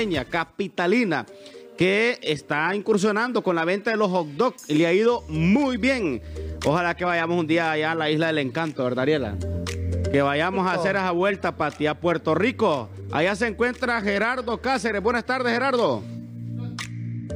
capitalina que está incursionando con la venta de los hot dogs y le ha ido muy bien. Ojalá que vayamos un día allá a la Isla del Encanto, ¿verdad, Ariela? Que vayamos a hacer esa vuelta, para ti a Puerto Rico. Allá se encuentra Gerardo Cáceres. Buenas tardes, Gerardo.